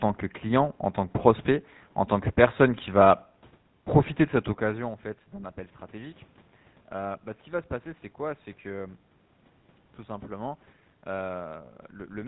tant que client, en tant que prospect, en tant que personne qui va profiter de cette occasion en fait d'un appel stratégique, euh, bah, ce qui va se passer, c'est quoi C'est que tout simplement, euh, le,